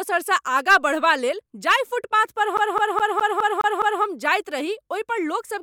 दोसरसँ आगाँ बढ़बा लेल जाहि फुटपाथ पर हम जाइत रही ओहि पर लोकसभकेँ